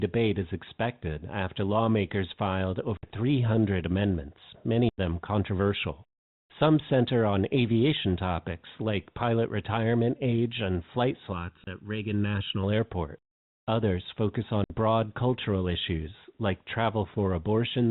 debate is expected after lawmakers filed over 300 amendments, many them controversial. Some center on aviation topics like pilot retirement age and flight slots at Reagan National Airport. Others focus on broad cultural issues like travel for abortions